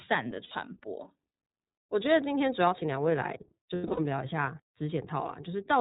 善的传播，我觉得今天主要请两位来，就是跟我们聊一下直险套啦。就是到